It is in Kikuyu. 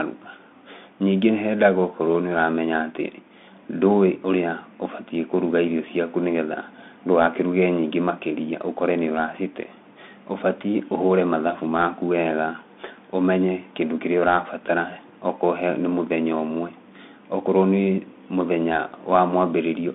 ũraruga. Ningĩ nĩ hendaga okorwo nĩ ũramenya atĩ, ndũwĩ ũrĩa ũbatiĩ kũruga irio ciaku, nĩgetha ndũgakĩruge nyingĩ makĩria ũkore nĩ ũracite, ũbatiĩ ũhũre mathabu maku wega, ũmenye, kĩndũ kĩrĩa ũrabatara. Okorwo he mũthenya ũmwe, okorwo nĩ mũthenya wa mwambĩrĩrio,